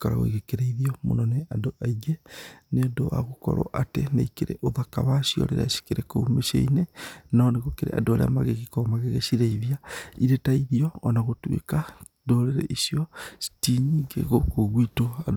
igĩkoragwo ikĩrĩithio mũno nĩ andũ aingĩ nĩ ũndũ wa gũkorwo atĩ nĩ ikĩrĩ ũthaka wacio rĩrĩa ikĩrĩ kũu mĩciĩ-inĩ, no nĩ gũkĩrĩ na andũ arĩa magĩgĩko magĩgĩcirĩithia irĩ ta irio, ona gũtuĩka ndũrĩrĩ icio ti nyingĩ gũkũ gwitu, andũ